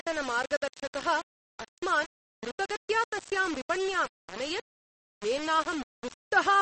पर्यटनमार्गदर्शकः अस्मान् द्रुतगत्या तस्यां विपण्याम् अनयत् येनाहं रुष्टः